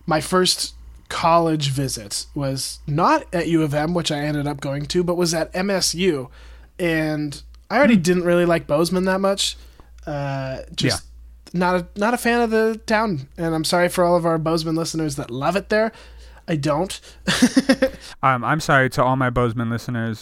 my first college visit was not at U of M, which I ended up going to, but was at MSU, and I already mm. didn't really like Bozeman that much. Uh, just not a, not a fan of the town, and I'm sorry for all of our Bozeman listeners that love it there. I don't. um, I'm sorry to all my Bozeman listeners